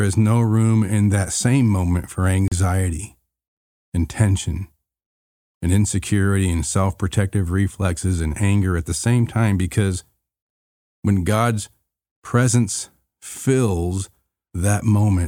is no room in that same moment for anxiety and tension and insecurity and self protective reflexes and anger at the same time because when God's presence fills that moment.